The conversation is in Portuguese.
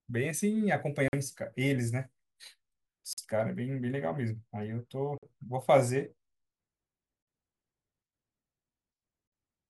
bem assim acompanhando os ca- eles, né? Os caras é bem, bem legal mesmo. Aí eu tô, vou fazer